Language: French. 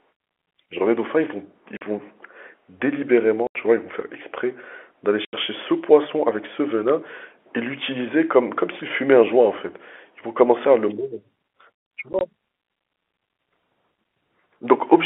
Genre, les dauphins, ils vont, ils vont délibérément, tu vois, ils vont faire exprès d'aller chercher ce poisson avec ce venin et l'utiliser comme, comme s'il fumait un joint, en fait. Ils vont commencer à le mordre, tu vois. Donc,